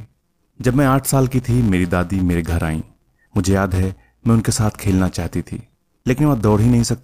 जब मैं आठ साल की थी मेरी दादी मेरे घर आई मुझे याद है मैं उनके साथ खेलना चाहती थी लेकिन वह दौड़ ही नहीं सकती